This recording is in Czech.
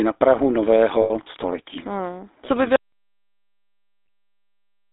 na Prahu nového století. Hmm. Co by byl Ivanko